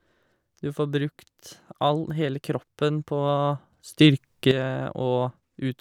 Du får brukt all hele kroppen på styrke og